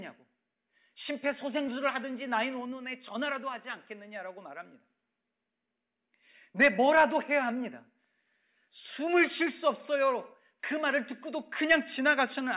심폐소생술을 하든지 나인원원에 전화라도 하지 않겠느냐라고 말합니다. 내 네, 뭐라도 해야 합니다. 숨을 쉴 수 없어요. 그 말을 듣고도 그냥 지나가서는